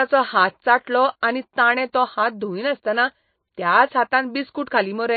ताचो हात चाटलो आनी ताणें तो हात धुंयनासतना त्याच हातान बिस्कूट खाली मुरे.